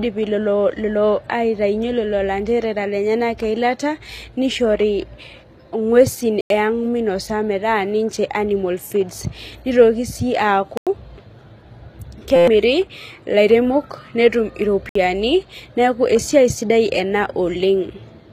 pidipi aitaunye lolo anderera lenyenak eilata nishori ngwesi minosa metaa ninche animal feeds nitoki si aaku kemiri lairemok netum iropiyani neaku esiai sidai ena oleng.